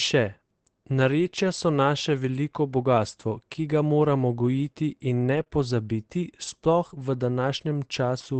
še: "Narečja so naše veliko bogastvo, ki ga moramo gojiti in ne pozabiti, sploh v današnjem času